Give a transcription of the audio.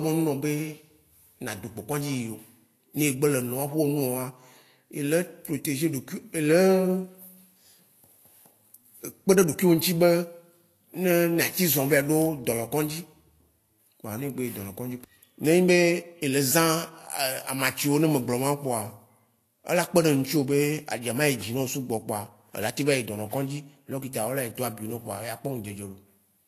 mɔ nao be na ɖu kpɔkpɔ̃ dzi yio. Ne egbe le nɔ wo gbɔ nuwɔa ele protéger ɖokui ele kpeɖe ɖokuiwo ŋtsi be ne na tsi zɔ̃ vaɛ ɖo dɔ̃nɔ kɔ̃dzi. Kpoa nɛ egbe yi dɔnɔ kɔ̃dzi, ne enyi be ele zã amatsi wo ne me le gblɔ ma kpoa, ela kpeɖe ŋtsio be aɖia ma yi sugbɔ kpoa ela tsi va yi dɔnɔ kɔ̃dzi, ɖɔkita wo la yi do abui nao kpoa e ya kpɔ ŋudzedze lo.